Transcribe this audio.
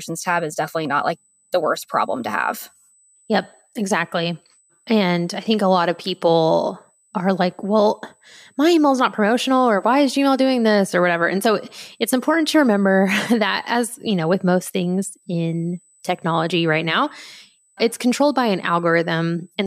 tab is definitely not like the worst problem to have yep exactly and i think a lot of people are like well my email's not promotional or why is gmail doing this or whatever and so it's important to remember that as you know with most things in technology right now. It's controlled by an algorithm, and